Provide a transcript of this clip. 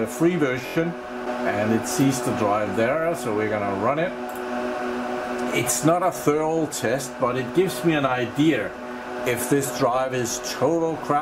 free version, and it sees the drive there, so we're gonna run it. It's not a thorough test, but it gives me an idea if this drive is total crap